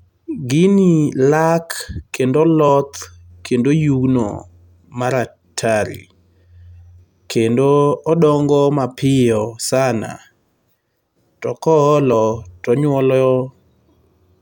Gini lak kendo oloth, kendo oyugno mar atari. Kendo odongo mapiyo sana. To koolo tonyuolo